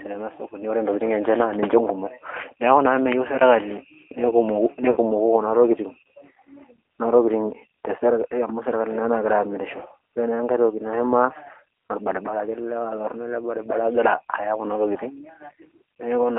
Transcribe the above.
tena sokoni ore ntokitin enye, naa ninche nkumok Neeku naa, meyieu sirkali nekumoku Kuna tokitin, amu sirkali naa nagira aamirisho ore naa enkae. Toki naimaa olbaribara. kelelek aatorono olbaribara agira aya Kuna tokitin neeku